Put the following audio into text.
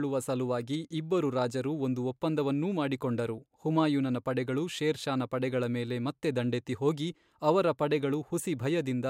ಸಲುವಾಗಿ ಇಬ್ಬರು ರಾಜರು ಒಂದು ಒಪ್ಪಂದವನ್ನೂ ಮಾಡಿಕೊಂಡರು ಹುಮಾಯೂನನ ಪಡೆಗಳು ಶೇರ್ ಷಾನ ಪಡೆಗಳ ಮೇಲೆ ಮತ್ತೆ ದಂಡೆತ್ತಿ ಹೋಗಿ, ಅವರ ಪಡೆಗಳು ಹುಸಿ ಭಯದಿಂದ